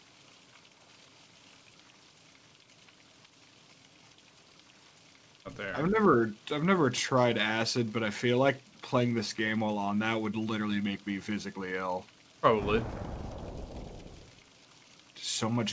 Up there. I've never, I've never tried acid, but I feel like playing this game while on that would literally make me physically ill. Probably. So much